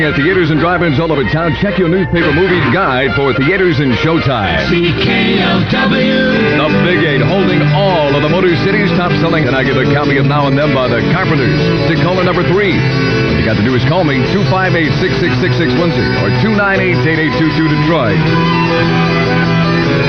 at theaters and drive-ins all over town. Check your newspaper movie guide for theaters and showtime. CKLW. The Big Eight holding all of the Motor City's top-selling and I give a copy of Now and Then by the Carpenters to caller number three. All you got to do is call me 258 666 or 298-8822 Detroit.